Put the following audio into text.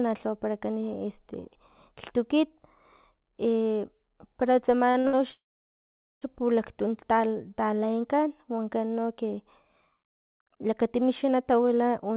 na lhawaparakan lhtukit para tsama no xa pulaktu ta talenkan wankan no ki lakatimi xa na tawila